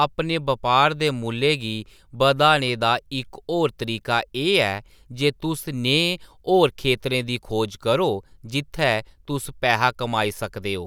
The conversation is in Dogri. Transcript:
अपने बपार दे मुल्लै गी बधाने दा इक होर तरीका एह् ऐ जे तुस नेहे होर खेतरें दी खोज करो जित्थै तुस पैहा कमाई सकदे